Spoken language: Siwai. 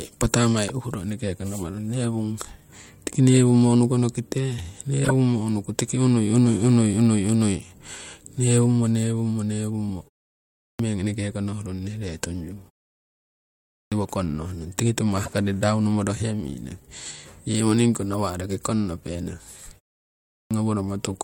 patamai uhuro eneke ko namarong newunghe tiki newummo unukono kite newummo unuku tiki unui unui newummo meng eneke ko nohurung nee retungyu tiwo kongnoh nong. Tiki timah kori raunu morohe minong yewoning ko nawa' roki kong nopenong ngoworomo tuku